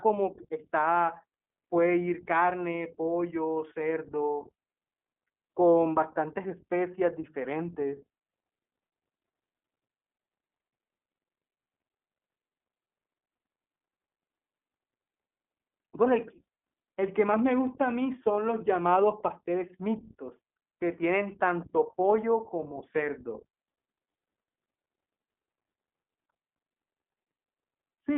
como, está, puede ir carne, pollo, cerdo con bastantes especias diferentes. Bueno, el, el que más me gusta a mí son los llamados pasteles mixtos, que tienen tanto pollo como cerdo. Sí,